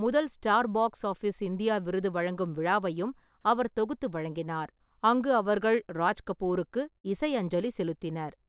முதல் star box office India விருது வழங்கும் விழாவையும் அவர் தொகுத்து வழங்கினார், அங்கு அவர்கள் ராஜ் கபூருக்கு இசை அஞ்சலி செலுத்தினர்.